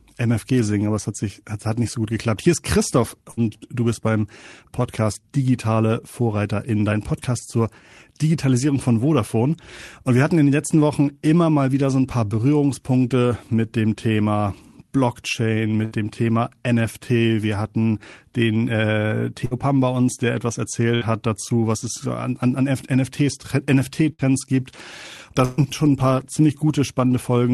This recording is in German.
MFG singen, aber es hat sich hat, hat nicht so gut geklappt. Hier ist Christoph und du bist beim Podcast Digitale Vorreiter in dein Podcast zur Digitalisierung von Vodafone. Und wir hatten in den letzten Wochen immer mal wieder so ein paar Berührungspunkte mit dem Thema Blockchain, mit dem Thema NFT. Wir hatten den äh, Theo Pam bei uns, der etwas erzählt hat dazu, was es an, an, an NFT-Trends gibt. Da sind schon ein paar ziemlich gute, spannende Folgen